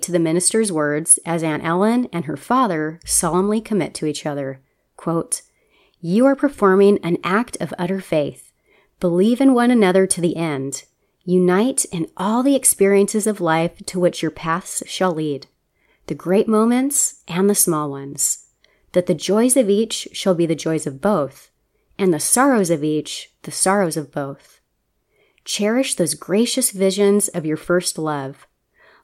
to the minister's words as Aunt Ellen and her father solemnly commit to each other quote, You are performing an act of utter faith. Believe in one another to the end. Unite in all the experiences of life to which your paths shall lead, the great moments and the small ones, that the joys of each shall be the joys of both, and the sorrows of each the sorrows of both. Cherish those gracious visions of your first love.